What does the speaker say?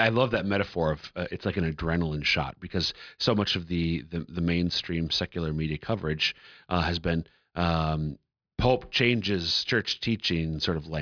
love that metaphor of uh, it's like an adrenaline shot because so much of the the, the mainstream secular media coverage uh, has been um, Pope changes church teaching sort of